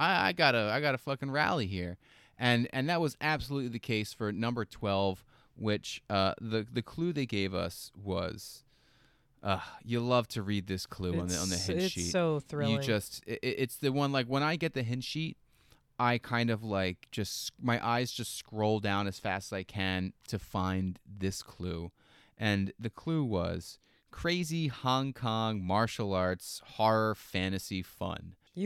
I, I gotta I gotta fucking rally here, and and that was absolutely the case for number twelve, which uh, the the clue they gave us was. Uh, you love to read this clue on the on the hint it's sheet. It's so thrilling. You just it, it's the one like when I get the hint sheet, I kind of like just my eyes just scroll down as fast as I can to find this clue. And the clue was crazy Hong Kong martial arts horror fantasy fun. You